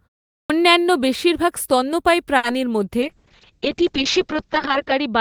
অন্যান্য বেশিরভাগ স্তন্যপায়ী প্রাণীর মধ্যে, এটি পেশী প্রত্যাহারকারী